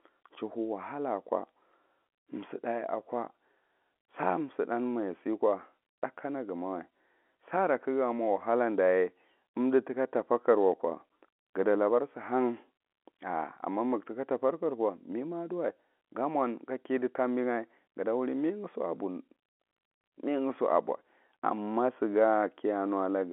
chauhu wahala a ko suɗɗa a ko sa suɗɗhagh ma ja siye ko tha ka na ga ma wa, sara ka ga mo wahala ɗaye unda tika tafakkra wako ga ta labar si han a amma ma ga tika tapakarko mima aɗiwa, ga mon ga kidi tambia ga ta wuni megaso a bou, migaso a bou amma sighi ki a nu atagu